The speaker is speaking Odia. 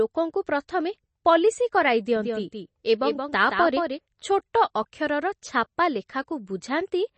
ଲୋକଙ୍କୁ ପ୍ରଥମେ ପଲିସି କରାଇଦିଅନ୍ତି, ଏବଂ ତା'ପରେ ଛୋଟ ଅକ୍ଷରର ଛାପା ଲେଖାକୁ ବୁଝାନ୍ତି,